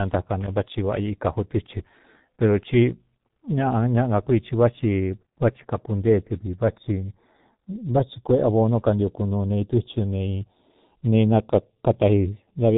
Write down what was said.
mínantákan ne váꞌchi váꞌa ikāju tɨ́chɨ pero í ña ña ngakuici váti váthi kakuntée tɨ vi vá váthi kueꞌe bonú kantio kunuu ne itɨchɨ ne ne inakataji dá